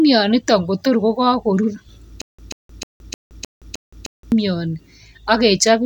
kimyonitok kotir kokakorur kimyoni, akechop